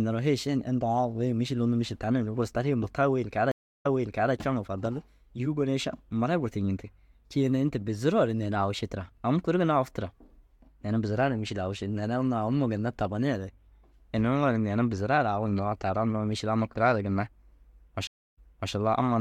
neroo hêi šen inta aa wêi mîšil unnu mîšil tani wên kaara caŋu fodal lu. Îyuu gon ya ša murai gurtir ñentig. Ciina inta biziroore neere au ši tira. Am kuri ginna au tira. Neere biziraare mîšil au ši neere unnu auma ginna tabaneere ini nuŋore neere biziraa ru au hinnoo taara unnu mîšil amma kuraare ginna mašalla amma